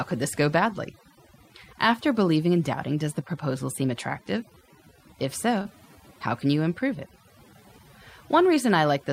could this go badly? After believing and doubting, does the proposal seem attractive? If so, how can you improve it? One reason I like